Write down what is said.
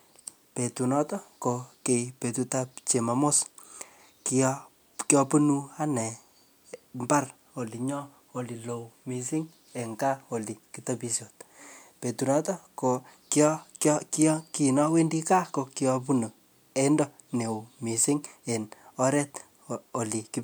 Betut notok, ko ki betut ap jumamos. Kia-kiabunu ane mbar olinyo ole loo missing eng gaa ole kitebisie. Betut notok, ko kia-kia-kia-kinoo awendi gaa, ko kiabunu eindo neoo missing en oret ole